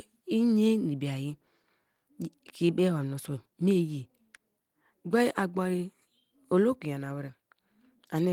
i ye na i biye-i ke i be ba menso me ye, gboi a gboi olo ko nyan waa ani